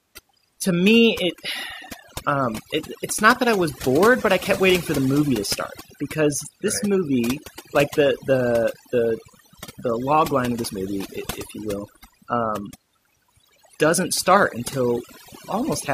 to me it um, it, it's not that I was bored, but I kept waiting for the movie to start because this right. movie, like the the the the log line of this movie, if you will, um, doesn't start until almost